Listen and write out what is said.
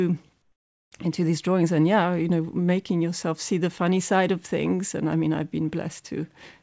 into these drawings and yeah you know making yourself see the funny side of things and i mean i've been blessed to